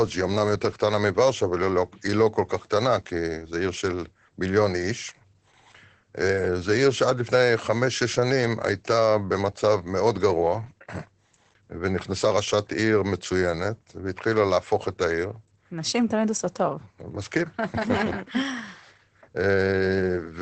היא אמנם יותר קטנה מוורשה, אבל היא לא, היא לא כל כך קטנה, כי זו עיר של מיליון איש. אה, זו עיר שעד לפני חמש-שש שנים הייתה במצב מאוד גרוע, ונכנסה ראשת עיר מצוינת, והתחילה להפוך את העיר. נשים תמיד עושות טוב. מסכים. אה,